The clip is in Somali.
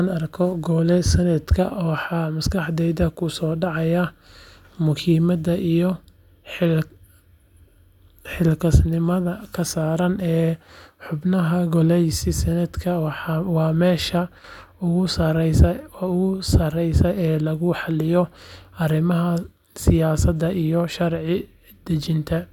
arko gole senetka waxa maskaxdayda ku soo dhacaya muhiimadda iyo xilkasnimada ka saaran xubnaha goleyaas senetka waa meesha ugu sareysa ee lagu xalliyo arrimaha siyaasadda iyo sharci dejinta